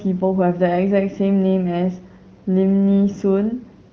people who have the exact same name as Lim Nee Soon